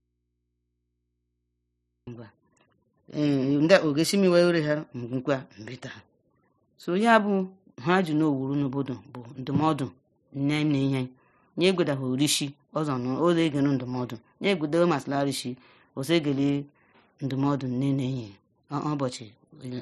ngwa, ehh oge sim iwai ore ya la, ngwu kwo nbita, so ya bu ha ijiri nu owu nu budu bu ndumuodu nne aiyi ne nge ayai, nye gwe-dahieru rishi oye geli ndumuodu nye-gwedaliele rishi oye geli ndumuodu nne ne nye, oh obochi